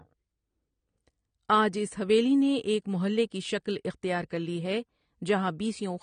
آج اس حویلی نے ایک محلے کی شکل اختیار کر لی ہے جہاں بیسیوں